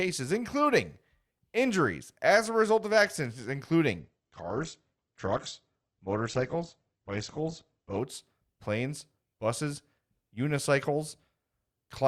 cases, including injuries as a result of accidents, including cars, trucks, motorcycles, bicycles, boats, planes, buses, unicycles,